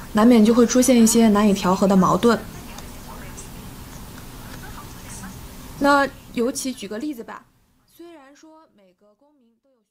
难免就会出现一些难以调和的矛盾。那尤其举个例子吧，虽然说每个公民都有